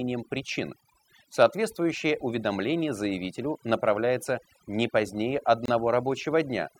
причин. Соответствующее уведомление заявителю направляется не позднее одного рабочего дня